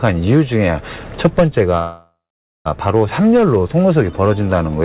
이유 중에 첫 번째가 바로 3열로 통로석이 벌어진다는